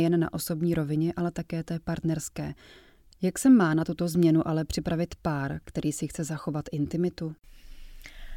nejen na osobní rovině, ale také té partnerské. Jak se má na tuto změnu ale připravit pár, který si chce zachovat intimitu?